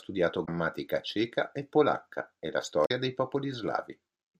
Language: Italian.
studiato grammatica ceca e polacca e la storia dei popoli slavi.